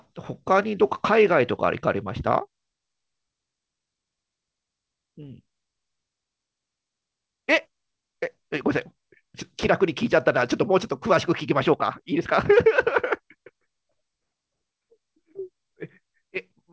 他にどっか海外とか行かれましたうん。え、え、えごめんなさい。ちょ気楽に聞いちゃったな。ちょっともうちょっと詳しく聞きましょうか。いいですか え、